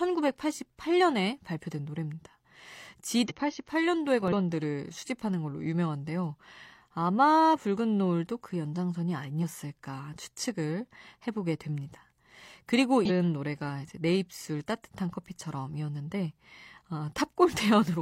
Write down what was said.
1988년에 발표된 노래입니다. 88년도에 물건들을 수집하는 걸로 유명한데요. 아마 붉은 노을도 그 연장선이 아니었을까 추측을 해보게 됩니다. 그리고 들은 노래가 이제 내 입술 따뜻한 커피처럼이었는데 어, 탑골 대연으로